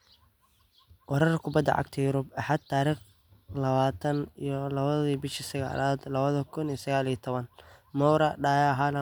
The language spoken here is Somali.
Warar Kubbada Cagta Yurub Axad tarikh lawatan iyo lawa bishi saqalad lawadha kun iyosaqaliyotawan: Moura, Dier, Haaland,